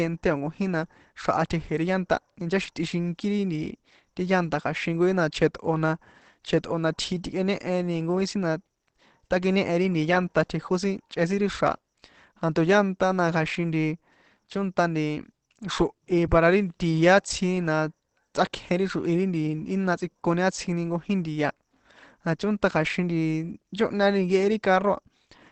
gente o̱ nkojin na xra̱ha tjeje̱ ri llanta ticháxi̱n tꞌixinkí ri nti llanta kja̱xin nkojín na cheṭꞌo̱ na cheṭꞌo itji tikꞌeñehe nkojin sin na takiñehe ri nti llanta tjejó sin ichꞌe sin ti ixra̱ a tanto llanta na kja̱xin chónta xrohi para ri tie átsjini na tsꞌákjen ri xrohi ri nti jína tsꞌikoni átsjini nkojin ntia na chónta kja̱xin nti nchóhña nkehe ri carro a